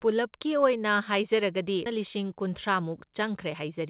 ꯄꯨꯜꯂꯞꯀꯤ ꯑꯣꯏꯅ ꯍꯥꯏꯖꯔꯒꯗꯤ ꯂꯤꯁꯤꯡ ꯀꯨꯟꯊ꯭ꯔꯥꯃꯨꯛ ꯆꯪꯈ꯭ꯔꯦ ꯍꯥꯏꯖꯔꯤ꯫